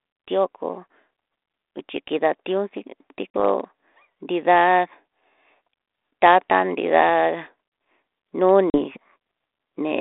Tioko, hukidatioti tiko, nrida tata nrida noni,